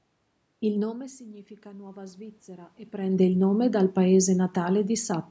Il nome significa "Nuova Svizzera" e prende il nome dal paese natale di Sutter.